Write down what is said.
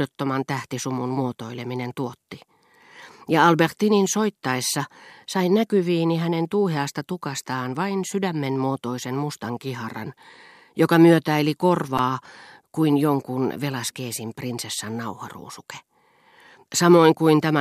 muodottoman tähtisumun muotoileminen tuotti. Ja Albertinin soittaessa sain näkyviini hänen tuuheasta tukastaan vain sydämen muotoisen mustan kiharan, joka myötäili korvaa kuin jonkun velaskeesin prinsessan nauharuusuke samoin kuin tämän